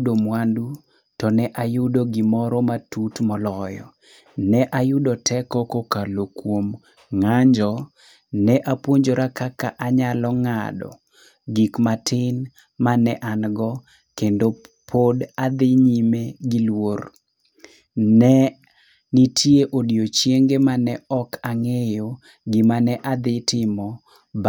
mwandu, to ne ayudo gimoro matut moloyo. Ne ayudo teko kokalo kuom ng'anjo. Ne apuonjora kaka anyalo ng'ado gik matin mane an go, kendo pod adhi nyime gi luor. Ne nitie odiochienge mane ok nag'eyo gima ne adhitimo